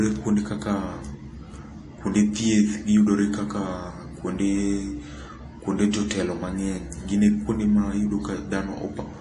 kuonde kaka, kuode thieth, giyudore kaka kuonde jotelo mang'eny, gine kuonde ma iyudo ka dhano opango,